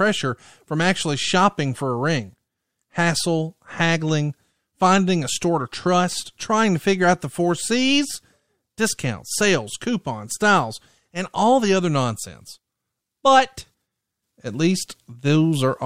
pressure from actually shopping for a ring. Hassle, haggling, finding a store to trust, trying to figure out the four C's, discounts, sales, coupons, styles, and all the other nonsense. But at least those are